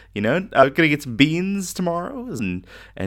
you know, gonna get some beans tomorrow as and and